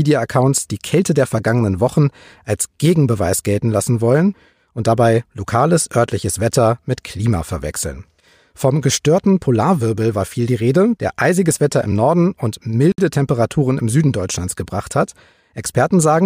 Social-Media-Accounts die Kälte der vergangenen Wochen als Gegenbeweis gelten lassen wollen und dabei lokales, örtliches Wetter mit Klima verwechseln. Vom gestörten Polarwirbel war viel die Rede, der eisiges Wetter im Norden und milde Temperaturen im Süden Deutschlands gebracht hat. Experten sagen,